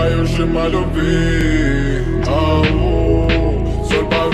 поющим о любви